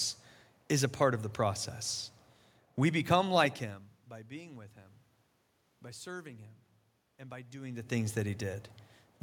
is a part of the process. We become like him by being with him, by serving him, and by doing the things that he did.